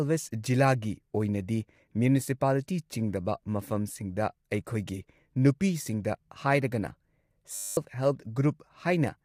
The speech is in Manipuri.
ꯋꯦꯁ ꯖꯤꯂꯥꯒꯤ ꯑꯣꯏꯅꯗꯤ ꯃ꯭ꯌꯨꯅꯤꯁꯤꯄꯥꯂꯤꯇꯤ ꯆꯤꯡꯗꯕ ꯃꯐꯝꯁꯤꯡꯗ ꯑꯩꯈꯣꯏꯒꯤ ꯅꯨꯄꯤꯁꯤꯡꯗ ꯍꯥꯏꯔꯒꯅ ꯁꯦꯜ ꯍꯦꯜꯞ ꯒ꯭ꯔꯨꯞ ꯍꯥꯏꯅ